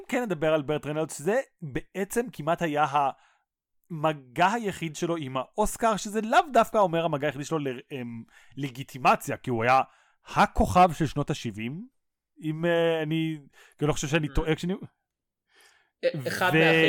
כן נדבר על ברט רנלדס, זה בעצם כמעט היה המגע היחיד שלו עם האוסקר שזה לאו דווקא אומר המגע היחיד שלו ללגיטימציה אמ, כי הוא היה הכוכב של שנות ה-70 אם אה, אני לא חושב שאני mm. טועה כשאני אחד מהכי